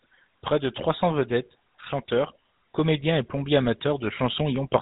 Près de trois cents vedettes, chanteurs, comédiens et plombiers-amateurs de chansons y ont